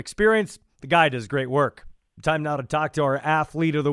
experience. The guy does great work. Time now to talk to our athlete of the